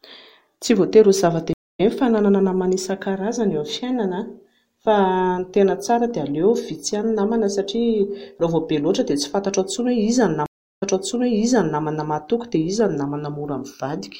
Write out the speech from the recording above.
Tsy voatery ho zava-dehibe ny fananana namana isan-karazany eo amin'ny fiainana fa ny tena tsara dia aleo vitsy ihany ny namana satria raha vao be loatra dia tsy fantatrao intsony hoe iza no namana mahatoky dia iza no namana mora mivadika